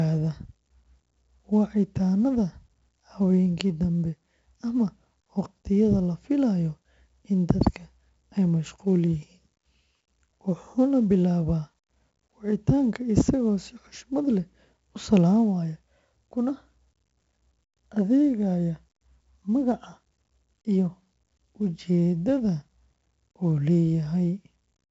wicitaannada habeenkii dambe ama waqtiyada la filayo in dadka ay mashquul yihiin, wuxuuna bilaabaa wicitaanka isagoo si xushmad leh u salaamaya, kuna sheegaya magaca iyo ujeeddada uu leeyahay,